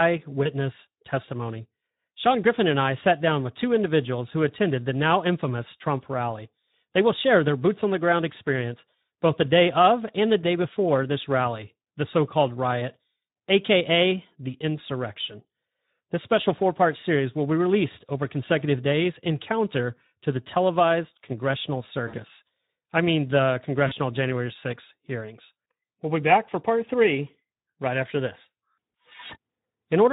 eyewitness testimony. Shaun Griffin and I sat down with two individuals who attended the now infamous Trump rally. They will share their boots on the ground experience both the day of and the day before this rally, the so called riot, aka the insurrection. This special four part series will be released over consecutive days in counter to the televised congressional circus. I mean, the congressional January 6 hearings. We'll be back for part three right after this. In order